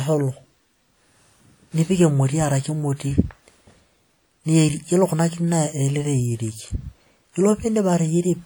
atosholu nipik emoti aaraki emoti. Yiolo kuna kirrik naa eilata eyierieki. Yiolo pee indip ateyierie